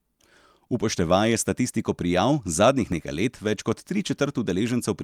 Upoštevaje statistiko prijav, zadnjih nekaj let več kot tričetrt udeležencev